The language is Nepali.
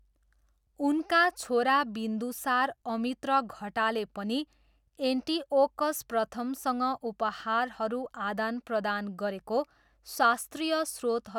उनका छोरा बिन्दुसार अमित्रघटाले पनि एन्टिओकस प्रथमसँग उपहारहरू आदानप्रदान गरेको शास्त्रीय स्रोतहरूमा